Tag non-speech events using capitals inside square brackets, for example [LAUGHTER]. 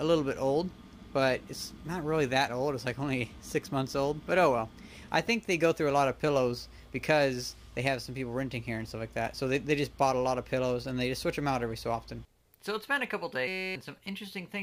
a little bit old. But it's not really that old. It's like only [LAUGHS] six months old. But oh well. I think they go through a lot of pillows because they have some people renting here and stuff like that. So they, they just bought a lot of pillows and they just switch them out every so often. So it's been a couple days and some interesting things